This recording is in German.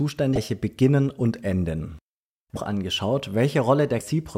Zuständigkeitsbereiche beginnen und enden. angeschaut, welche Rolle der KYC-Prozess